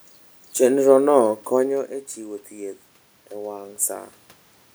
Chenrono konyo e chiwo thieth e wang' sa.